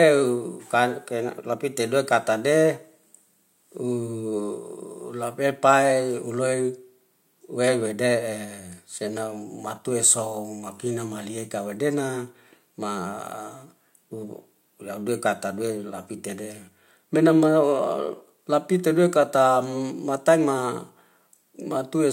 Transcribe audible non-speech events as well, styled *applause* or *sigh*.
lepitede *hesitation* katade *hesitation* lapepai uluei wewede'e senamatue matue sou makina malieka wadena ma *hesitation* yaudeka katade lapitede. Ma nama *hesitation* lapite duwe kata mataima matue